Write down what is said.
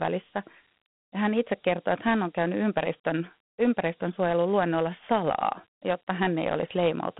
puolivälissä. Ja hän itse kertoo, että hän on käynyt ympäristön, ympäristön suojelun luennolla salaa, jotta hän ei olisi leimautunut